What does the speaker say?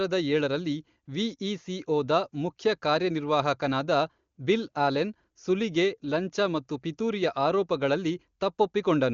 ಏಳರಲ್ಲಿ, ವಿಇಸಿಓದ ಮುಖ್ಯ ಕಾರ್ಯನಿರ್ವಾಹಕನಾದ ಬಿಲ್ ಅಲೆನ್ ಸುಲಿಗೆ, ಲಂಚ ಮತ್ತು ಪಿತೂರಿಯ ಆರೋಪಗಳಲ್ಲಿ ತಪ್ಪೊಪ್ಪಿಕೊಂಡನು.